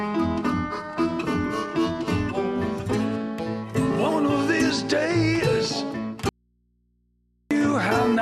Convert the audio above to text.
days you how